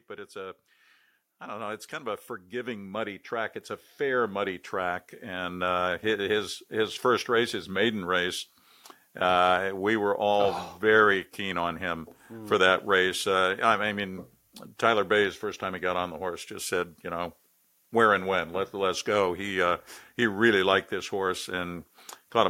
but it's a I don't know. It's kind of a forgiving muddy track. It's a fair muddy track, and uh, his his first race, his maiden race, uh, we were all oh. very keen on him mm. for that race. Uh, I mean, Tyler Baze's first time he got on the horse just said, you know, where and when let let's go. He uh, he really liked this horse and caught a